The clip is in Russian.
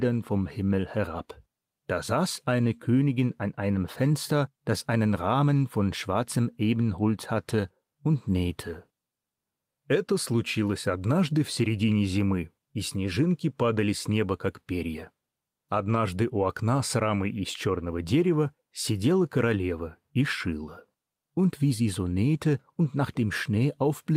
vom Himmel herab. Da saß eine Königin an einem Fenster, das einen Rahmen von schwarzem Ebenholz hatte, und nähte. Это случилось однажды в середине зимы, и снежинки падали с неба, как перья. Однажды у окна с рамой из черного дерева сидела королева и шила und wie sie so nähte und nach dem Schnee aufblickte,